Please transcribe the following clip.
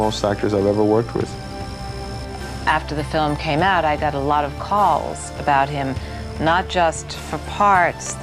most actors I've ever worked with after the film came out, I got a lot of calls about him, not just for parts